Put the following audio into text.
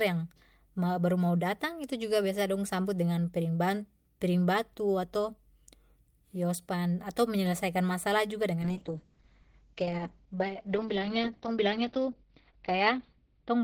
yang mau baru mau datang itu juga biasa dong sambut dengan piring ban-piring batu ato yospan ato menyelesaikan masalah juga dengan itu, kaya bay dong bilangnya tong bilangnya kaya tong